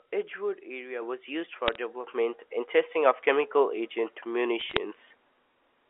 Edgewood area was used for the development and testing of chemical agent munitions.